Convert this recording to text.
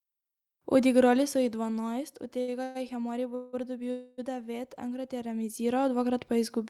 Odigrali so jih dvanajst, od tega jih je Maribor dobil devet, enkrat je remiziral, dvakrat pa izgubil.